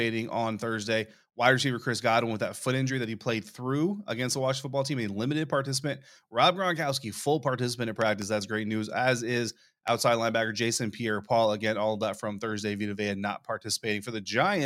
on Thursday. Wide receiver Chris Godwin with that foot injury that he played through against the Washington football team, a limited participant. Rob Gronkowski, full participant in practice. That's great news. As is outside linebacker Jason Pierre-Paul. Again, all of that from Thursday. Vita Vea not participating for the Giants.